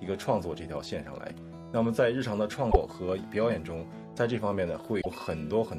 一个创作这条线上来。那么在日常的创作和表演中，在这方面呢，会很多很